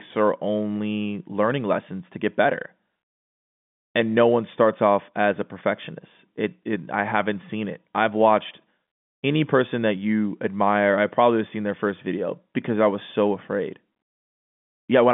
are only learning lessons to get better. And no one starts off as a perfectionist. It, it I haven't seen it. I've watched any person that you admire, I probably have seen their first video because I was so afraid. Yeah, when